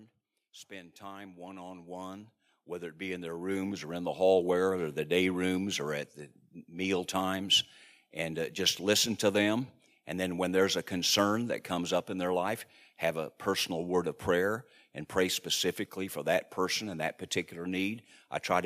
spend time one on one, whether it be in their rooms or in the hallway or the day rooms or at the meal times, and uh, just listen to them. And then when there's a concern that comes up in their life, have a personal word of prayer and pray specifically for that person and that particular need. I try to